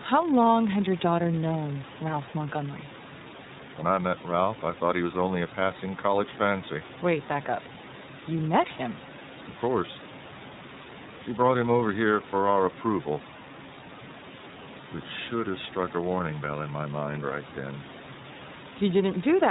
How long had your daughter known Ralph Montgomery? When I met Ralph, I thought he was only a passing college fancy. Wait, back up. You met him? Of course. She brought him over here for our approval, which should have struck a warning bell in my mind right then. He didn't do